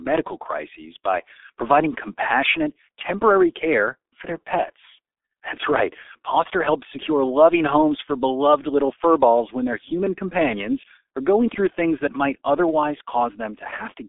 medical crises by providing compassionate, temporary care for their pets. That's right, Poster helps secure loving homes for beloved little furballs when their human companions are going through things that might otherwise cause them to have to